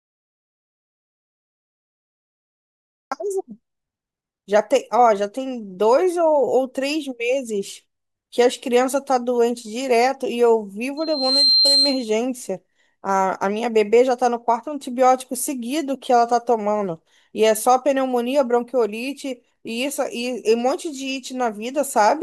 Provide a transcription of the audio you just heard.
casa Já tem, ó, já tem dois ou, ou três meses que as crianças tá doente direto e eu vivo levando eles para emergência. A, a minha bebê já tá no quarto antibiótico seguido que ela tá tomando. E é só pneumonia, bronquiolite e isso e, e um monte de it na vida, sabe?